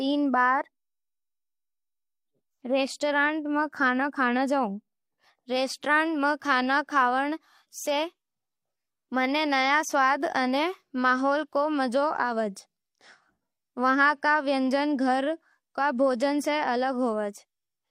तीन बार रेस्तरां में खाना खावूं हूँ। रेस्तरां में खाना खावण सै मने नया स्वाद अने माहौल रो मजो आवज। वहाँ के व्यंजन घर रा भोजन सै अलग होवे,